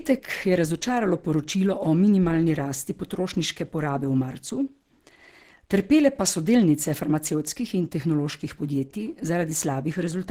petek je razočaralo poročilo o minimalni rasti potrošniške porabe v marcu, trpele pa so delnice farmacevtskih in tehnoloških podjetij zaradi slabih